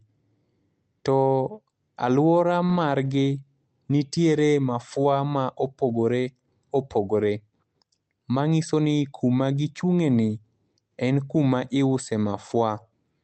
To alwora margi, nitiere mafua ma opogore opogore. Ma nyiso ni kuma gichung'ie ni en kuma iuse mafua.